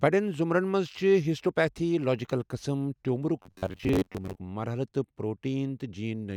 بٔڑٮ۪ن زُمرن منٛز چھِ ہسٹوپیتھولوجیکل قٕسم، ٹیوٗمرُک درجہٕ، ٹیوٗمرٕک مرحلہ، تہٕ پروٹیٖن تہٕ جین